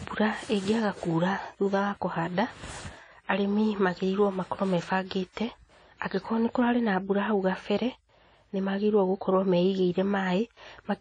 Mbura ĩngĩaga kuura thuutha wa kũhanda, arĩmi magĩrĩirwo makorwo mebangĩte. Angĩkorwo nĩkũrarĩ na mbura hau kabere nĩmagĩrĩirwo gũkorwo meigĩire maaĩ,